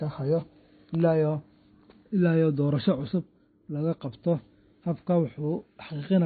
haya ilaa doorasho cusub la qabto. Habkani wuxuu xaqiijiyaa